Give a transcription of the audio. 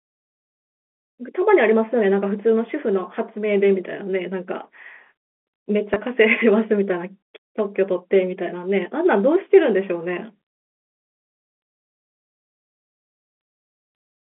たまにありますよね。なんか普通の主婦の発明でみたいなね。なんか、めっちゃ稼いでますみたいな、特許取ってみたいなね。あんなんどうしてるんでしょうね。